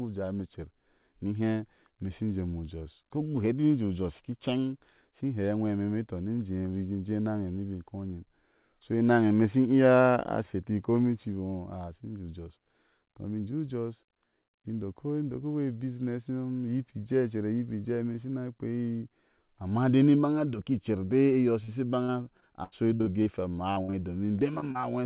ugu jawi ime icer ni hé biki shi jémiu jos, ko ugu hɛti in jééu u jos. ki ceŋ ishi hɛa a ŋwhɛ ime meti tɔ ni injé bikin jei jé enaŋe ni hibiŋ inkó nyim. so enaŋ ime ishi iya a sheti, komi icibi ino a ishi injé u jos. ime i bik jé u jos, indok kaindok u business inyom iyibije icere iyibije ime ishina kpea ye, amma déi, ni ibana a doki icer dei e yɔ ishi shi baŋa a shiɔ de gefe a amaa ŋwhɛ domi imdema a maa ŋwhe